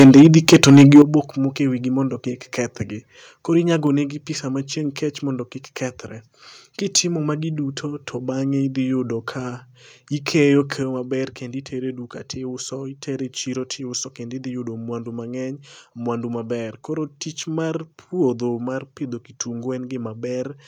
bende idhi ketonegi obok moko e wigi mondo pi kik kethgi. Koro inya gone pi sama chieng' kech mondo kik kethre. Kitimo magi duto to bang'e idhi yudo ka ikeyo keyo maber kendo itere duka tiuso, itero e chiro tiuso kendo idhi yudo mwandu mang'eny, mwandu maber. Koro tich mar puodho, mar pidho kitungu en gimaber